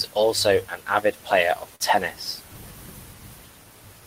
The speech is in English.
also an avid player of tennis.